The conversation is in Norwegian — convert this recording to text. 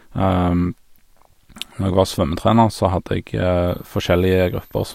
Når jeg var svømmetrener, så hadde jeg forskjellige grupper